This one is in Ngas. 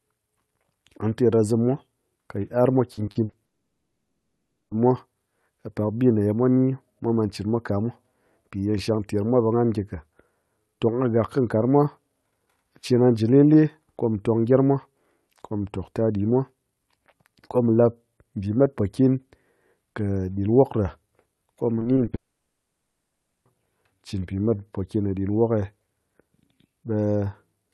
ngha terkɨzim mwa kɨ yit'armwa nkin nkin, mwa kɨ pak bi mwa ni mwa man chinkimwa ka̱mwa piye shand ter gyimwa ɓe nghan gyinka, tongkɨgak kɨ nkarangmwa chir ngha ji lele kɨ mu tong girmmwa ko mu tok taɗimwa ko mu lap bi mat pokin kɨ ɗinwokɗa komu ni te chin pi matpokɨn kɨ ɗinwokghe ɓe